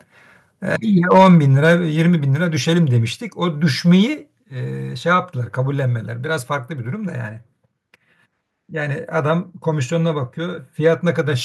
İyi, 10 bin lira, 20 bin lira düşelim demiştik. O düşmeyi e, şey yaptılar, kabullenmeler. Biraz farklı bir durum da yani. Yani adam komisyonuna bakıyor. Fiyat ne kadar